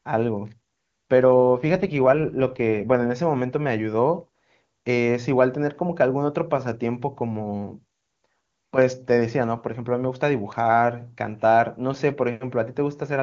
algo. Pero fíjate que igual lo que, bueno, en ese momento me ayudó eh, es igual tener como que algún otro pasatiempo como, pues te decía, ¿no? Por ejemplo, a mí me gusta dibujar, cantar, no sé, por ejemplo, ¿a ti te gusta hacer